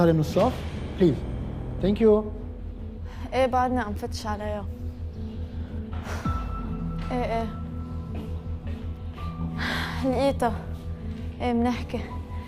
من الصف بليز ثانك يو ايه بعدنا عم فتش عليها ايه ايه لقيتها ايه بنحكي